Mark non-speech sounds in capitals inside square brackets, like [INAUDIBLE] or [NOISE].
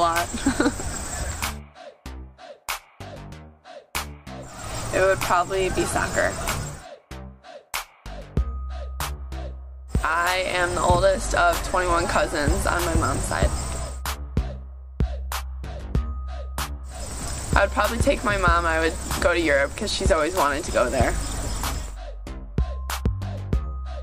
lot. [LAUGHS] it would probably be soccer. I am the oldest of 21 cousins on my mom's side. I would probably take my mom, I would go to Europe because she's always wanted to go there.